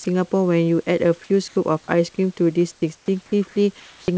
Singapore when you add A few scoops of Ice Cream to this distinctively